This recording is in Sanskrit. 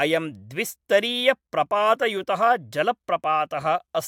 अयं द्विस्तरीयप्रपातयुतः जलप्रपातः अस्ति।